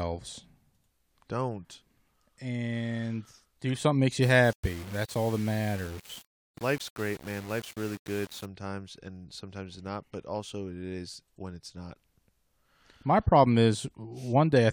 yourselves. Don't. And do something makes you happy. That's all that matters. Life's great, man. Life's really good sometimes, and sometimes it's not, but also it is when it's not. My problem is one day I